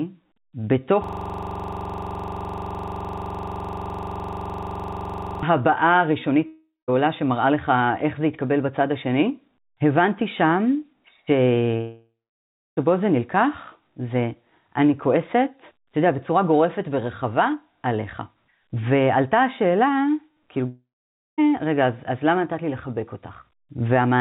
בתוך ההבעה הראשונית שעולה, שמראה לך איך זה יתקבל בצד השני. הבנתי שם שבו זה נלקח, זה אני כועסת, אתה יודע, בצורה גורפת ורחבה, עליך. ועלתה השאלה, כאילו רגע, אז, אז למה נתת לי לחבק אותך? והמענה